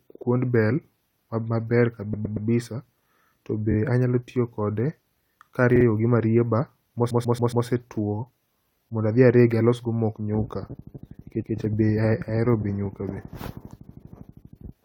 ,kuon bel maber kabisa to be anyalo tiyo kode kariwo gi marieba mosetwo mondo adhi aregi adhi alos go mok nyuka nikech be ahero be nyuka be